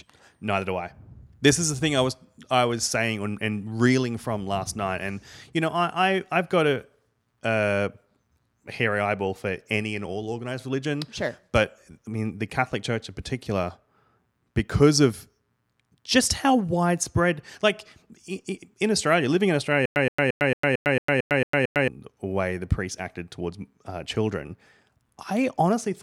Neither do I. This is the thing I was I was saying and, and reeling from last night, and you know I, I I've got a uh, hairy eyeball for any and all organized religion. Sure. But I mean, the Catholic Church in particular, because of just how widespread, like in Australia, living in Australia and the way the priests acted towards uh, children, I honestly